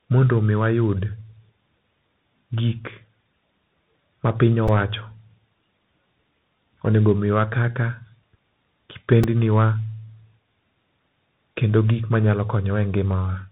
mondo mi wayud gik ma piny owacho onego miwa kaka kipendni wa ,kendo gik manyalo konyowa e ngimawa